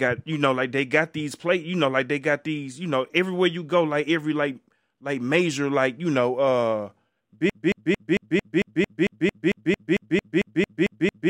got you know, like they got these plate, you know, like they got these, you know, everywhere you go, like every like like major like, you know, uh come